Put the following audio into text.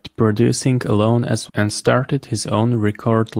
producing alone as and started his own record